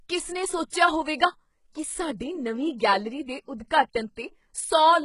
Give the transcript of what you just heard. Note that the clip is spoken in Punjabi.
ਕਿਸ ਨੇ ਸੋਚਿਆ ਹੋਵੇਗਾ ਕੀ ਸਾਡੀ ਨਵੀਂ ਗੈਲਰੀ ਦੇ ਉਦਘਾਟਨ 'ਤੇ ਸੌ